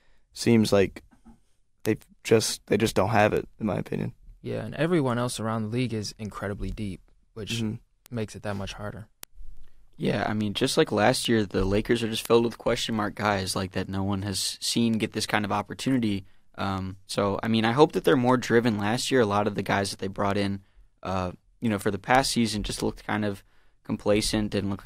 seems like they just they just don't have it, in my opinion. Yeah, and everyone else around the league is incredibly deep, which mm-hmm. makes it that much harder. Yeah, I mean, just like last year, the Lakers are just filled with question mark guys like that. No one has seen get this kind of opportunity. Um, so, I mean, I hope that they're more driven. Last year, a lot of the guys that they brought in, uh, you know, for the past season, just looked kind of complacent, didn't look